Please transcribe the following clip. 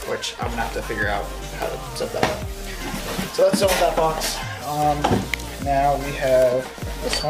which I'm gonna have to figure out how to set that up. So that's done with that box. Um, now we have this